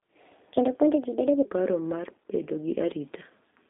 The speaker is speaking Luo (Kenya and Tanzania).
Kendo puonjo ji bedo gi paro mar bedo gi arita.